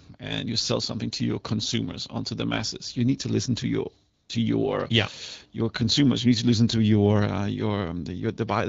and you sell something to your consumers onto the masses, you need to listen to your to your yeah. your consumers. You need to listen to your uh, your um, the, your the, buy, the